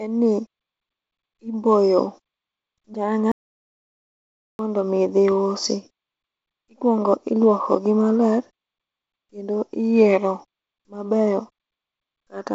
en ni iboyo nyanya mondo mi dhi usi. Ikwongo ilwoko gi maler kendo iyiero mabeyo kata